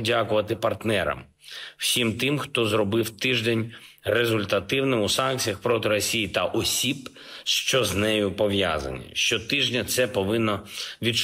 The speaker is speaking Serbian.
подякувати партнерам, всім тим, хто зробив тиждень результативним у санкціях проти Росії та осіб, що з нею пов'язані. Щотижня це повинно